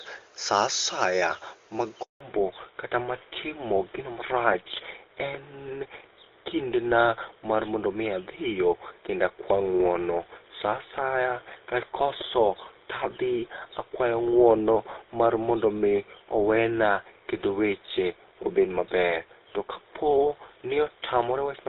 sa asaya magombo kata ma timo gino marach en kindena mar mondo mi adhiyo kendakwa ng'uono. Sa asaya kakoso tadhi akwa ng'uono mar mondo mi owena kendo weche obed maber. To kapo ni otamore wach